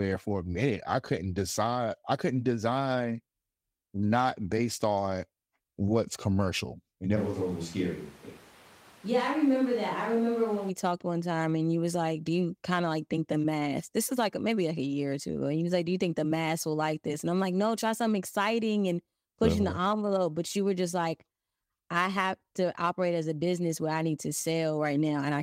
where for a minute I couldn't design. I couldn't design not based on what's commercial, and that was a little scary to me. Yeah, I remember that. I remember when we talked one time and you was like, Do you kind of like think the mass? This is like maybe like a year or two. And you was like, Do you think the mass will like this? And I'm like, No, try something exciting and pushing the uh-huh. envelope. But you were just like, I have to operate as a business where I need to sell right now and I